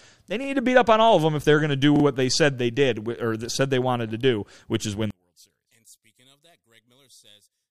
They need to beat up on all of them if they're going to do what they said they did or that said they wanted to do, which is win the World Series. And speaking of that, Greg Miller says